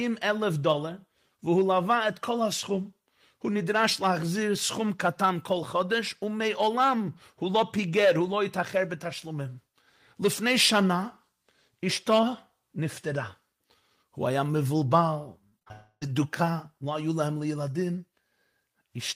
אלף דולר, והוא לבה את כל הסכום. הוא נדרש להחזיר סכום קטן כל חודש, ומעולם הוא לא פיגר, הוא לא התאחר בתשלומים. לפני שנה אשתו נפטרה. הוא היה מבולבל, מדוכא, לא היו להם לילדים. אשתו